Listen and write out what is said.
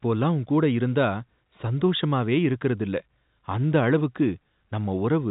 இப்போல்லாம் உன்கூட இருந்தா சந்தோஷமாவே இருக்கறதில்லை, அந்த அளவுக்கு நம்ம உறவு